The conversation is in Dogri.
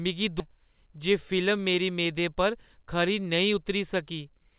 मिगी दुख जे फिल्म मेरी मेदें पर खरी नेईं उतरी सकी।